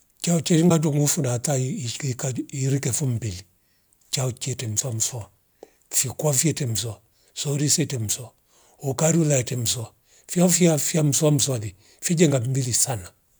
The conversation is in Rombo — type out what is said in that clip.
Chao cherenga ndwangufu natai ishike kaju irikefo mbili chao chete mswamswa fikwa vyete mswa sorisete mzwa ukari ulaete mzwa fifia fia mswamswale fija kangundili sana